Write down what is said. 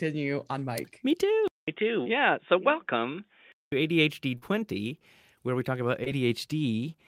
continue on Mike. Me too. Me too. Yeah. So yeah. welcome to ADHD 20, where we talk about ADHD